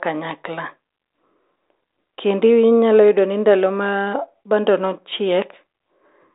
kanyakla. Kendo inyaloyudo ni ndalo ma bando nochiek,